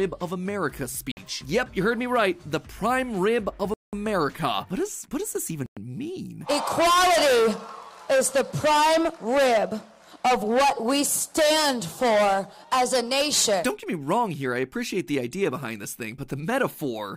rib of America America speech. Yep, you heard me right. The prime rib of America. What, is, what does this even mean? Equality is the prime rib of what we stand for as a nation. Don't get me wrong here, I appreciate the idea behind this thing, but the metaphor